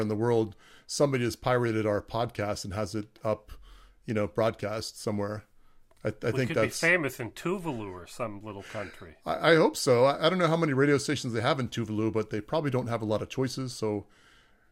in the world somebody has pirated our podcast and has it up you know, broadcast somewhere. I, I we think could that's be famous in Tuvalu or some little country. I, I hope so. I, I, don't know how many radio stations they have in Tuvalu, but they probably don't have a lot of choices. So,